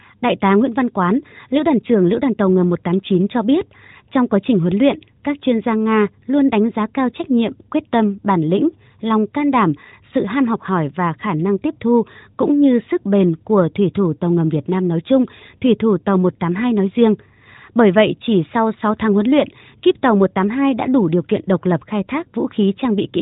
Đại tá Nguyễn Văn Quán, Lữ đoàn trưởng Lữ đoàn tàu ngầm 189 cho biết, trong quá trình huấn luyện, các chuyên gia Nga luôn đánh giá cao trách nhiệm, quyết tâm, bản lĩnh, lòng can đảm, sự ham học hỏi và khả năng tiếp thu cũng như sức bền của thủy thủ tàu ngầm Việt Nam nói chung, thủy thủ tàu 182 nói riêng. Bởi vậy, chỉ sau 6 tháng huấn luyện, kíp tàu 182 đã đủ điều kiện độc lập khai thác vũ khí trang bị kỹ